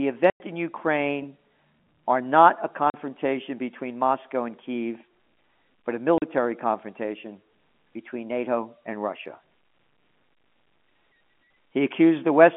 the event in Ukraine are not a confrontation between Moscow and Kiev, but a military confrontation between NATO and Russia. He accused the West